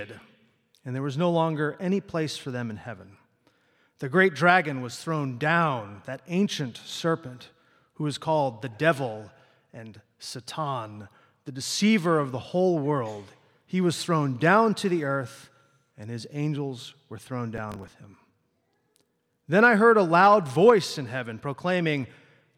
and there was no longer any place for them in heaven. The great dragon was thrown down, that ancient serpent who is called the devil and Satan, the deceiver of the whole world. He was thrown down to the earth, and his angels were thrown down with him. Then I heard a loud voice in heaven proclaiming,